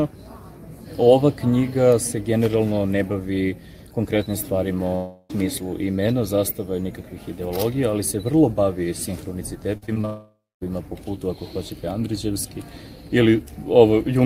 Ova knjiga se generalno ne bavi konkretnim stvarima smislu imena, zastava i nikakvih ideologija, ali se vrlo bavi sinhronicitetima, znakovima po putu ako hoćete Andriđevski, ili ovo,